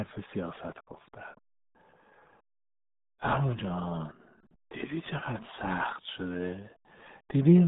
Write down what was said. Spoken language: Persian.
حرف سیاست گفتن امو جان دیدی چقدر سخت شده؟ دیدی این